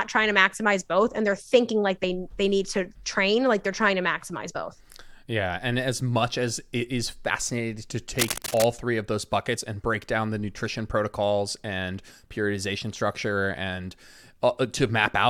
trying to maximize both and they're thinking like they they need to train like they're trying to maximize both. Yeah, and as much as it is fascinating to take all three of those buckets and break down the nutrition protocols and periodization structure and uh, uh, to map out